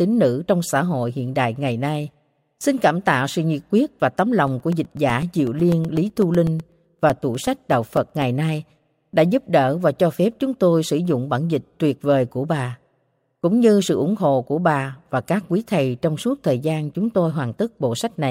tín nữ trong xã hội hiện đại ngày nay. Xin cảm tạ sự nhiệt quyết và tấm lòng của dịch giả Diệu Liên Lý Thu Linh và tủ sách Đạo Phật ngày nay đã giúp đỡ và cho phép chúng tôi sử dụng bản dịch tuyệt vời của bà, cũng như sự ủng hộ của bà và các quý thầy trong suốt thời gian chúng tôi hoàn tất bộ sách